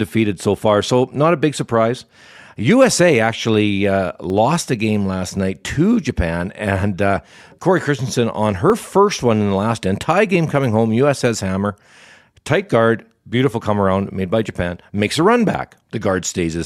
undefeated so far. So not a big surprise. USA actually uh, lost a game last night to Japan, and uh, Cory Christensen on her first one in the last end. Tie game coming home, US has hammer, tight guard, beautiful come around made by Japan, makes a run back. The guard stays as